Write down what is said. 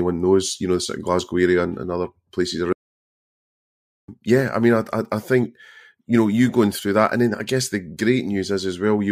anyone knows, you know, sort of Glasgow area and, and other places around yeah, I mean, I, I, I, think, you know, you going through that. And then I guess the great news is as well, you